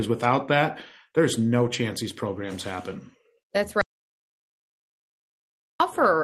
without that, there's no chance these programs happen. That's offer